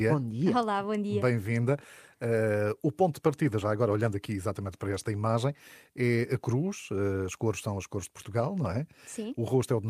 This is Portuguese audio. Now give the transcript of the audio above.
Bom dia. Olá, bom dia. Bem-vinda. Uh, o ponto de partida, já agora olhando aqui exatamente para esta imagem, é a cruz, uh, as cores são as cores de Portugal, não é? Sim. O rosto é o de